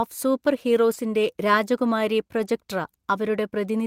of super ഹീറോസിന്റെ രാജകുമാരി Projectra അവരുടെ